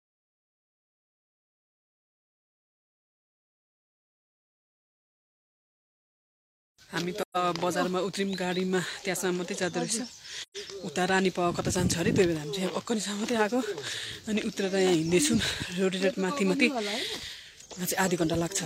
बजारमा उत्रिम गाडीमा त्यहाँसम्म मात्रै जाँदो रहेछ उता रानी पावा कता जान्छ अरे त्यही भएर हामी चाहिँ अक्कनीसम्म मात्रै आएको अनि उत्र त यहाँ हिँड्दैछौँ रोडी रेट माथि माथि चाहिँ आधी घन्टा लाग्छ